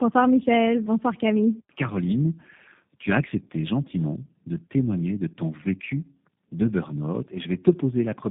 Bonsoir Michel, bonsoir Camille. Caroline, tu as accepté gentiment de témoigner de ton vécu de Burnout. et je vais te poser la